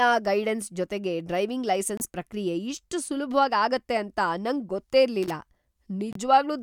guidance ಜೊತೆಗೆ driving licence ಪ್ರಕ್ರಿಯೆ ಇಷ್ಟ್ ಸುಲ್ಭವಾಗ್‌ ಆಗತ್ತೆ ಅಂತ ನಂಗ್ ಗೊತ್ತೇ ಇರ್ಲಿಲ್ಲ, ನಿಜ್ವಾಗ್ಲೂ